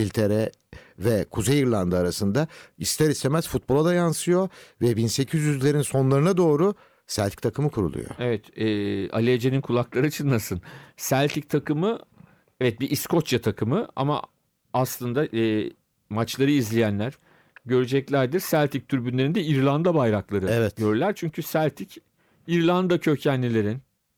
İngiltere ve Kuzey İrlanda arasında ister istemez futbola da yansıyor ve 1800'lerin sonlarına doğru Celtic takımı kuruluyor. Evet e, Ali Ece'nin kulakları çınlasın. Celtic takımı evet bir İskoçya takımı ama aslında e, maçları izleyenler göreceklerdir. Celtic türbünlerinde İrlanda bayrakları evet. görürler. Çünkü Celtic İrlanda kökenlilerin